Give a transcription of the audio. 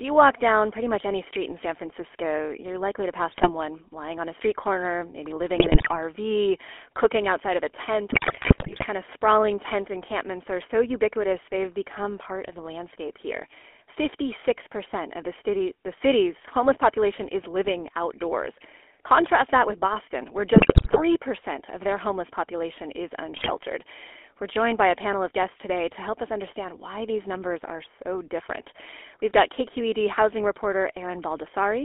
you walk down pretty much any street in San Francisco, you're likely to pass someone lying on a street corner, maybe living in an RV, cooking outside of a tent. These kind of sprawling tent encampments are so ubiquitous, they've become part of the landscape here. 56% of the, city, the city's homeless population is living outdoors. Contrast that with Boston, where just 3% of their homeless population is unsheltered. We're joined by a panel of guests today to help us understand why these numbers are so different. We've got KQED housing reporter Erin Baldassari,